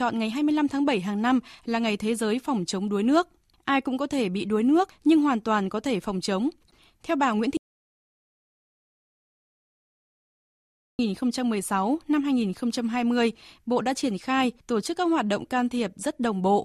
chọn ngày 25 tháng 7 hàng năm là Ngày Thế giới phòng chống đuối nước. Ai cũng có thể bị đuối nước nhưng hoàn toàn có thể phòng chống. Theo bà Nguyễn Thị 2016 năm 2020, Bộ đã triển khai tổ chức các hoạt động can thiệp rất đồng bộ